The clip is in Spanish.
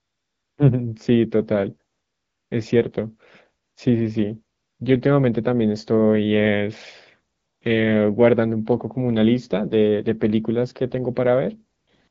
sí, total. Es cierto. Sí, sí, sí. Yo últimamente también estoy es, eh, guardando un poco como una lista de, de películas que tengo para ver.